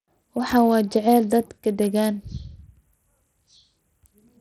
Waxan jeclhy dad dagan.